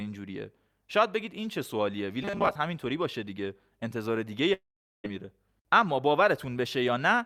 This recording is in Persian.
اینجوریه؟ شاید بگید این چه سوالیه ویلم باید همینطوری باشه دیگه انتظار دیگه ای نمیره اما باورتون بشه یا نه